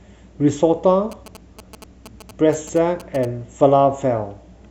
Risotto Pretzel and Falafel